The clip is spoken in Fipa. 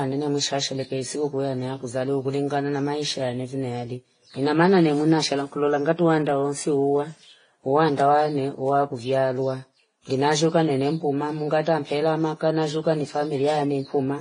wangu nishashelekezi huku ya kuzaliwa kulingana na maisha yanevumiale inamaana niya ansha nikulola ngatuanda onsiwoua uwanda wani kuwakuvya alwa inashoka lenempuma mungata helaka na sho ni familiani ni mpuma